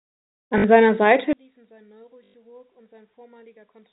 An seiner Seite liefen sein Neurochirurg und sein vormaliger Kontrahent